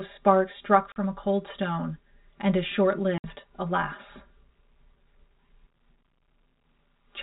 of sparks struck from a cold stone, and as short lived, alas.